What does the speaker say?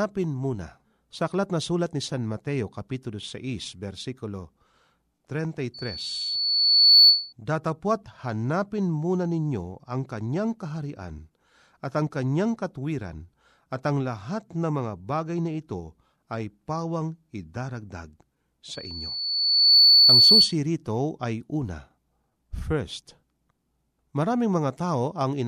Hanapin Muna. Sa aklat na sulat ni San Mateo, Kapitulo 6, versikulo 33, Datapwat hanapin muna ninyo ang kanyang kaharian at ang kanyang katwiran at ang lahat ng mga bagay na ito ay pawang idaragdag sa inyo. Ang susi rito ay una, first. Maraming mga tao ang